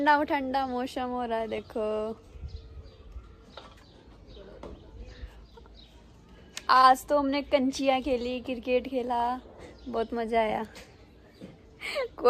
ठंडा मौसम हो रहा है देखो आज तो हमने कंचियाँ खेली क्रिकेट खेला बहुत मज़ा आया